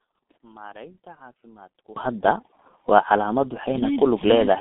Maareynta caafimaadku hadda waa calaamad waxayna ku lug leedahay